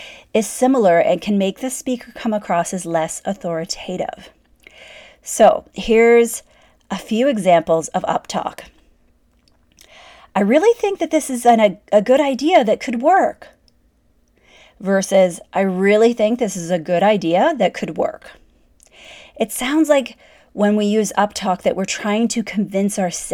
is similar and can make the speaker come across as less authoritative. So, here's a few examples of uptalk. I really think that this is an, a, a good idea that could work, versus I really think this is a good idea that could work. It sounds like when we use uptalk that we're trying to convince